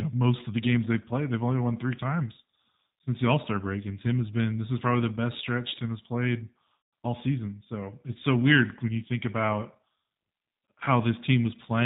know, most of the games they've played. They've only won three times since the All Star break, and Tim has been. This is probably the best stretch Tim has played all season. So it's so weird when you think about how this team was